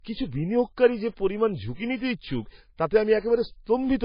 কিছু বিনিয়োগকারী যে পরিমাণ ঝুঁকি নিতে ইচ্ছুক তাতে আমি একেবারে স্তম্ভিত